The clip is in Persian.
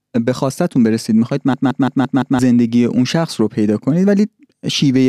به خواستتون برسید میخواید زندگی اون شخص رو پیدا کنید ولی شیوه